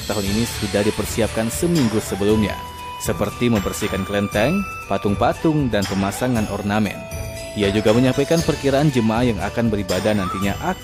tahun ini sudah dipersiapkan seminggu sebelumnya, seperti membersihkan kelenteng, patung-patung, dan pemasangan ornamen. Ia juga menyampaikan perkiraan jemaah yang akan beribadah nantinya akan